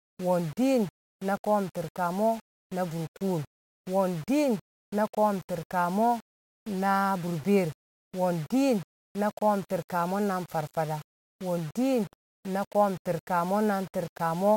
Wo̱n diin na ko̱o̱m- Ti̱rkamo na burkuun. Wo̱n diin na ko̱o̱m- Ti̱rkamo na burbeer. Wo̱n diin na ko̱o̱m- Ti̱rkamo na nFarFada. Wo̱n diin na ko̱o̱m- Ti̱rkamo na nTi̱rkamo.